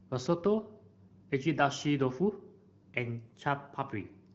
Risotto Agedashi Dofu and Chaat Papri